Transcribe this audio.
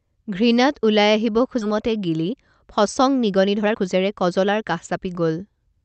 ঘৃণাত ওলাই আহিব খোজা কোনোমতে গিলি ফচং নিগনি ধৰাৰ খোজেৰে কজলাৰ কাষ চাপি গল